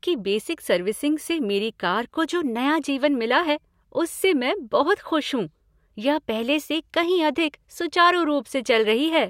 की basic servicing से मेरी कार को जो नया जीवन मिला है उससे मैं बहुत खुश हूँ, यह पहले से कहीं अधिक सुचारू रूप से चल रही है!